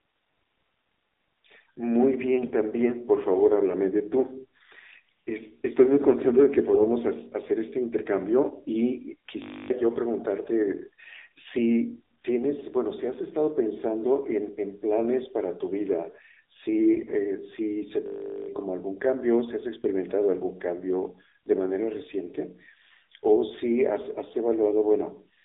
Muy bien también, por favor, háblame de tú. Es- estoy muy contento de que podamos has- hacer este intercambio y quisiera yo preguntarte si tienes, bueno, si has estado pensando en, en planes para tu vida, si, eh, si se te como algún cambio, si has experimentado algún cambio de manera reciente o si has, has evaluado, bueno,